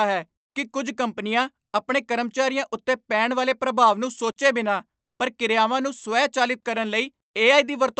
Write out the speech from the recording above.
ਹੈ ਕਿ ਕੁਝ ਕੰਪਨੀਆਂ ਆਪਣੇ ਕਰਮਚਾਰੀਆਂ ਉੱਤੇ ਪੈਣ ਵਾਲੇ ਪ੍ਰਭਾਵ ਨੂੰ ਸੋਚੇ ਬਿਨਾਂ ਪ੍ਰਕਿਰਿਆਵਾਂ ਨੂੰ ਸਵੈਚਾਲਿਤ ਕਰਨ ਲਈ ਏ.ਆਈ. ਦੀ ਵਰਤੋਂ